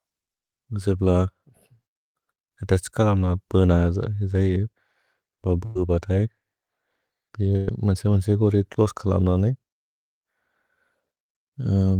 जेब्ल कत त्स कलम् न बन् हज। त्सैअ बबु ब तैक्। भिअ मुन्से मुन्से गोरि च्रोस्स् कलम् न ने।